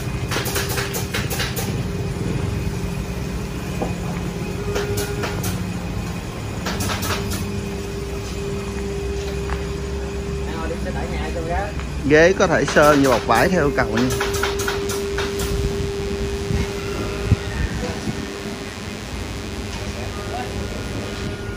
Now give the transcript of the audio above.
ghế có thể sơn và bọc vải theo cầu nha